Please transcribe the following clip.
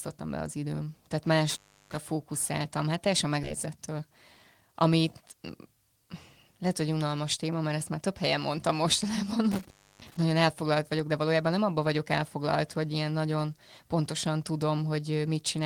osztottam be az időm. Tehát más fókuszáltam. Hát teljesen helyzettől. Amit lehet, hogy unalmas téma, mert ezt már több helyen mondtam mostanában, nagyon elfoglalt vagyok, de valójában nem abba vagyok elfoglalt, hogy ilyen nagyon pontosan tudom, hogy mit